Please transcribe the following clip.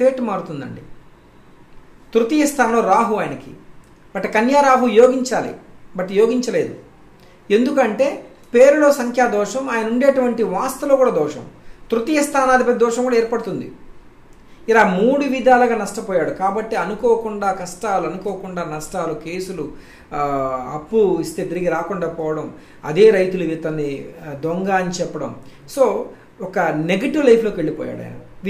fate మారుతుందండి తృతీయ స్థానంలో రాహు ఆయనకి బట్ కన్యారాహు యోగించాలి బట్ యోగించలేదు ఎందుకంటే పేరులో సంఖ్యా దోషం ఆయన ఉండేటువంటి వాస్తలో కూడా దోషం తృతీయ స్థానాధిపతి దోషం కూడా ఏర్పడుతుంది ఇలా మూడు విధాలుగా నష్టపోయాడు కాబట్టి అనుకోకుండా కష్టాలు అనుకోకుండా నష్టాలు కేసులు అప్పు ఇస్తే తిరిగి రాకుండా పోవడం అదే రైతులు ఇతన్ని దొంగ అని చెప్పడం సో ఒక నెగిటివ్ లైఫ్లోకి వెళ్ళిపోయాడు ఆయన